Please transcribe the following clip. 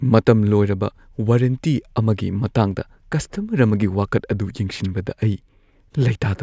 ꯃꯇꯝ ꯂꯣꯏꯔꯕ ꯋꯥꯔꯦꯟꯇꯤ ꯑꯃꯒꯤ ꯃꯇꯥꯡꯗ ꯀꯁꯇꯃꯔ ꯑꯃꯒꯤ ꯋꯥꯀꯠ ꯑꯗꯨ ꯌꯦꯡꯁꯤꯟꯕꯗ ꯑꯩ ꯂꯩꯇꯥꯗꯕ